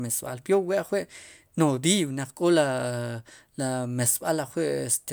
rmesb'al peor wu wee ajwi' nodiiy wnaq k'o la mesb'al